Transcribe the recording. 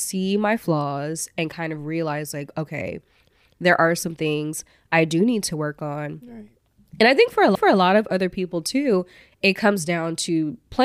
see my flaws and kind of realize like okay, there are some things I do need to work on. Right. And I think for a lot of other people too, it comes down to plain